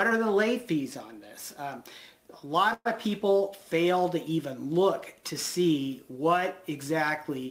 are the late fees on this? Um, a lot of people fail to even look to see what exactly